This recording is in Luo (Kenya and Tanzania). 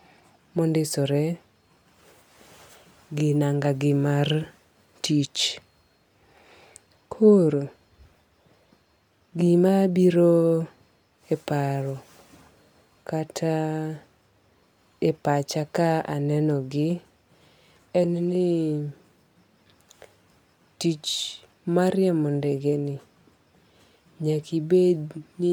mondisore gi nanga gi mar tich. Koro gima biro e paro kata e pacha ka aneno gi en ni tich mar riembo ndege ni nyakibed ni